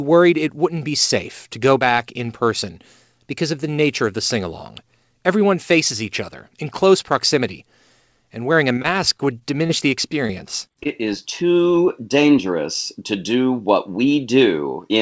worried it wouldn't be safe to go back in person because of the nature of the sing along. Everyone faces each other in close proximity and wearing a mask would diminish the experience. It is too dangerous to do what we do